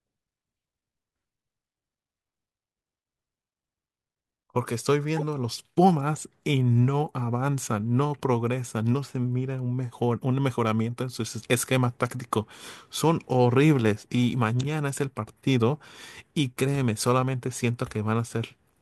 Porque estoy viendo a los Pumas y no avanzan, no progresan, no se mira un mejor, un mejoramiento en su es- esquema táctico. Son horribles y mañana es el partido y créeme, solamente siento que van a ser